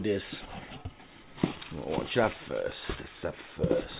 goodies. What should I have first? Let's have first.